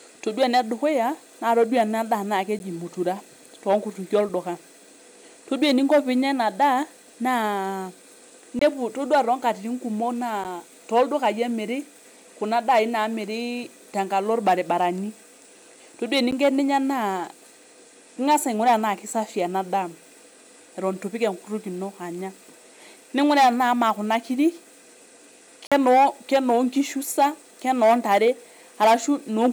Ore enedukuya naa ore ena daa naa keji mutura too nkukutikie olduka, todua eninko piinya ena daa naa inepu todua toonkatitin kumok naa toodukai emir kuna daai naamiri tenkalo ilbaribarani. Todua eninko eninya naa ingasa ainguraa enaa kesafi ena daa atun itu ipik enkutunk ino anya, ninguraa enaa ama kuna kiri kenoonkishu sa kenontare enaa